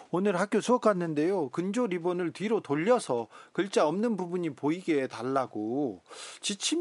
오늘 학교 수업 갔는데요. 근조 리본을 뒤로 돌려서 글자 없는 부분이 보이게 달라고 지침이